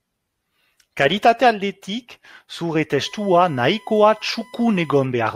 Kalitate aldetik, zure testua nahikoa txukun egon behar